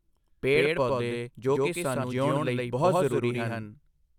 ਪੇੜ ਪੋਦੇ ਜੋ ਕਿ ਸਾਨੂੰ ਜਿਊਣ ਲਈ ਬਹੁਤ ਜ਼ਰੂਰੀ ਹਨ।